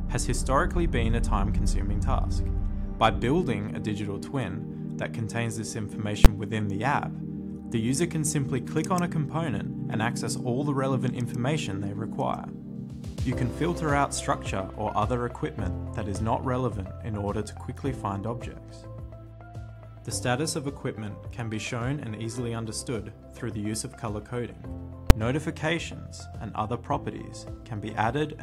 has historically been a time-consuming task. By building a digital twin, that contains this information within the app, the user can simply click on a component and access all the relevant information they require. You can filter out structure or other equipment that is not relevant in order to quickly find objects. The status of equipment can be shown and easily understood through the use of color coding. Notifications and other properties can be added